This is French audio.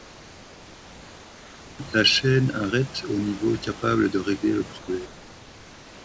La chaîne arrête au niveau capable de régler le problème.